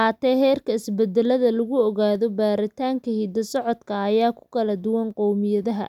ahaatee, heerka isbeddellada lagu ogaado baaritaanka hidda-socodka ayaa ku kala duwan qowmiyadaha.